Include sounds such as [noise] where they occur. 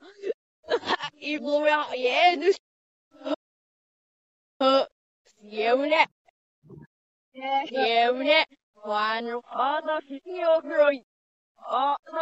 [laughs] Yeah, one other video growing.